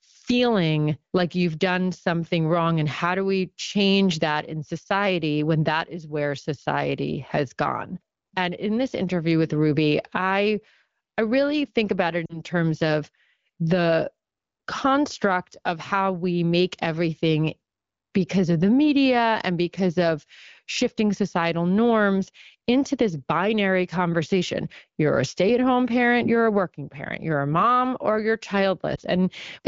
feeling like you've done something wrong and how do we change that in society when that is where society has gone and in this interview with ruby i i really think about it terms of the construct of how we make everything because of the media and because of shifting societal norms into this binary conversation. You're a stay at home parent, you're a working parent, you're a mom, or you're childless. And